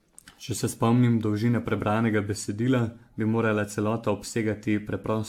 Če se spomnim dolžine prebranega besedila, bi morala celota obsegati preprosto